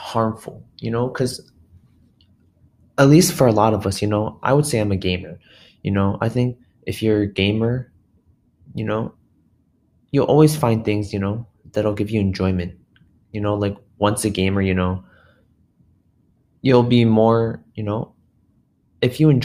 harmful, you know, because at least for a lot of us, you know, I would say I'm a gamer. You know, I think if you're a gamer, you know, you'll always find things, you know, that'll give you enjoyment. You know, like once a gamer, you know, you'll be more, you know, if you